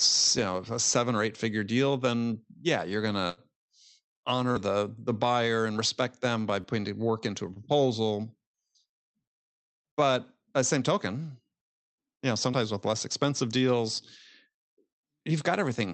it's you know a seven or eight figure deal, then yeah, you're gonna honor the the buyer and respect them by putting work into a proposal. But by the same token, you know, sometimes with less expensive deals, you've got everything